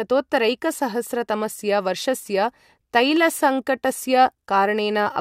तमस्य वर्षस्य तैलसङ्कटस्य कारणेन